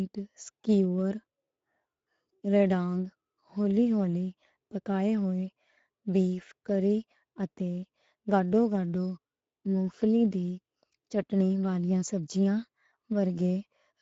سکیور، رینڈانگ، ہولے ہولے پکائے ہوئے مِیٹ، کری اتے گاڈو گاڈو مونگ پھلی دی چٹنی والیاں سبزیاں ورگے